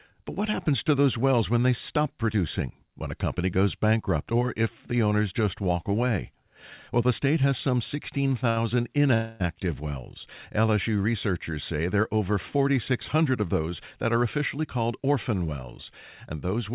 But what happens to those wells when they stop producing, when a company goes bankrupt, or if the owners just walk away? Well, the state has some 16,000 inactive wells. LSU researchers say there are over 4,600 of those that are officially called orphan wells, and those